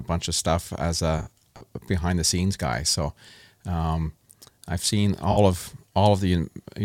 bunch of stuff as a, a behind the scenes guy. So um, I've seen all of all of the